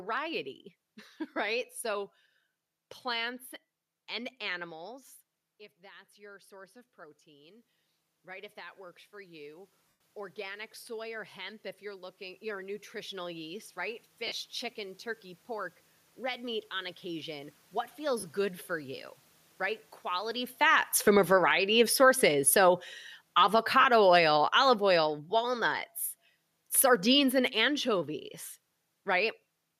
variety, right? So plants and animals, if that's your source of protein, right? If that works for you, organic soy or hemp if you're looking your nutritional yeast, right? Fish, chicken, turkey, pork, red meat on occasion. What feels good for you? right? Quality fats from a variety of sources. So, avocado oil, olive oil, walnuts, sardines, and anchovies, right?